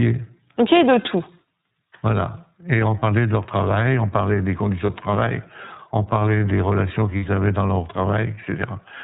Donc il y a de tout. Voilà. Et on parlait de leur travail, on parlait des conditions de travail, on parlait des relations qu'ils avaient dans leur travail, etc.